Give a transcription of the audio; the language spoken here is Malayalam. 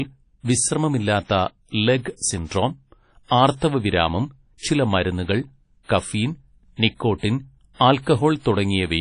വിശ്രമമില്ലാത്ത ലെഗ് സിൻഡ്രോം, ആർത്തവവിരാമം, ചില മരുന്നുകൾ, കഫീൻ, നിക്കോട്ടിൻ, ആൽക്കഹോൾ തുടങ്ങിയവയും